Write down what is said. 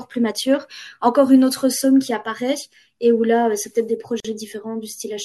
plus matures, encore une autre somme qui apparaît et où là, c'est peut-être des projets différents du style acheter